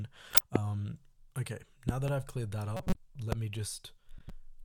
Um, okay, now that I've cleared that up, let me just